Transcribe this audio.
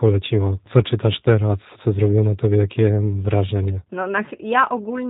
poleciła? Co czytasz teraz? Co zrobiło na tobie jakie wrażenie? No, na, ja ogólnie